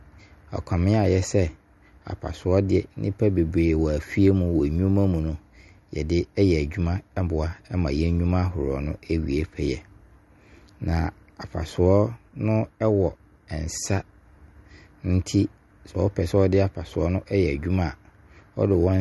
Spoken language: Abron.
ɛkame ayɛ sɛ apasoɔ deɛ nipa bebree wɔ afie mu a, wɔn nnwuma mu a wɔde di dwuma ma wɔn nnwuma ahoroɔ no ɛwie pɛyɛ. Na apasoɔ no wɔ nsa nti sɛ wo pɛ sɛ wo de apasoɔ no ɛyɛ adwuma a, wo de wo